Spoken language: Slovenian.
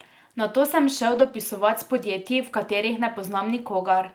Nato sem se šel dopisovat s podjetji, v katerih ne poznam nikogar.